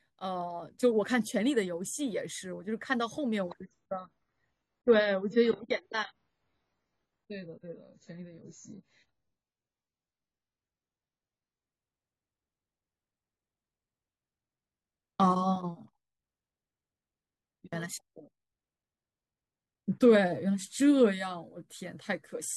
呃，就我看《权力的游戏》也是，我就是看到后面我就，对，我觉得有一点烂。对的，对的，《权力的游戏》哦，原来是，对，原来是这样，我天，太可